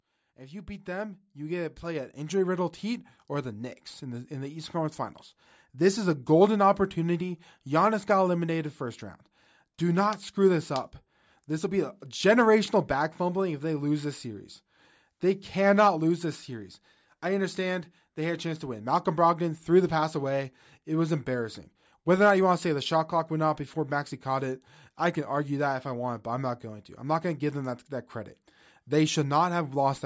If you beat them, you get to play at injury riddled Heat or the Knicks in the in the Eastern Conference Finals. This is a golden opportunity. Giannis got eliminated first round. Do not screw this up. This will be a generational back fumbling if they lose this series. They cannot lose this series. I understand they had a chance to win. Malcolm Brogdon threw the pass away. It was embarrassing. Whether or not you want to say the shot clock went off before Maxey caught it, I can argue that if I want, but I'm not going to. I'm not going to give them that, that credit. They should not have lost